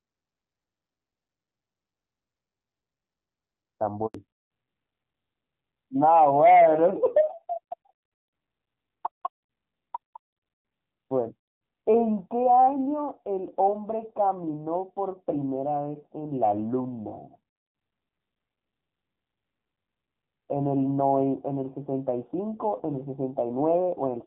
Estambul. No, bueno. Bueno, ¿En qué año el hombre caminó por primera vez en la luna? ¿En el, no en el sesenta y cinco en el 69 o en el